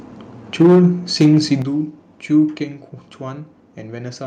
Choor Singh Sidhu Chew Kheng Chuan and Vanessa